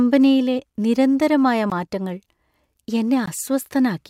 കമ്പനിയിലെ നിരന്തരമായ മാറ്റങ്ങൾ എന്നെ അസ്വസ്ഥനാക്കി.